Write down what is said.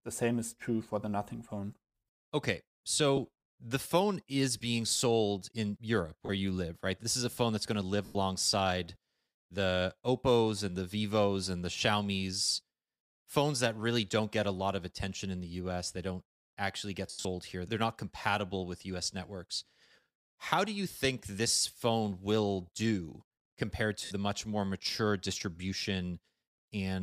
the same is true for the Nothing phone. Okay. So the phone is being sold in Europe where you live, right? This is a phone that's going to live alongside the Oppos and the Vivos and the Xiaomi's phones that really don't get a lot of attention in the US. They don't actually get sold here. They're not compatible with US networks. How do you think this phone will do compared to the much more mature distribution and